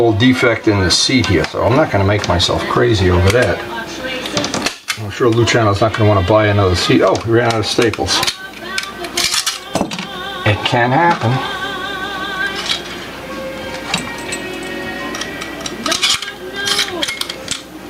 defect in the seat here, so I'm not going to make myself crazy over that sure Luciano's not going to want to buy another seat. Oh, he ran out of staples. It can happen.